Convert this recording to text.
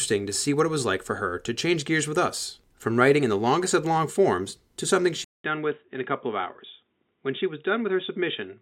interesting to see what it was like for her to change gears with us, from writing in the longest of long forms to something she'd be done with in a couple of hours. When she was done with her submission,